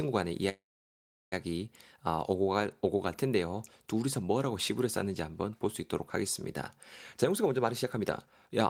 간의 이야기 아, 오고, 갈, 오고 갈 텐데요. 둘이서 뭐라고 시부를 쌓는지 한번 볼 수 있도록 하겠습니다. 자, 영수가 먼저 말을 시작합니다. 야,